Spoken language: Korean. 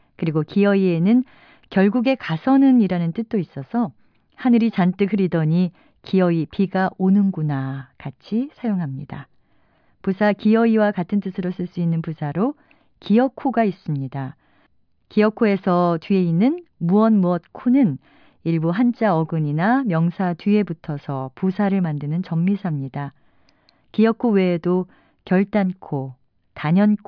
그리고 기어이에는 결국에 가서는이라는 뜻도 있어서 하늘이 잔뜩 흐리더니 기어이 비가 오는구나 같이 사용합니다. 부사 기어이와 같은 뜻으로 쓸 수 있는 부사로 기어코가 있습니다. 기어코에서 뒤에 있는 무엇 무엇 코는 일부 한자 어근이나 명사 뒤에 붙어서 부사를 만드는 전미사입니다. 기역코 외에도 결단코, 단연코,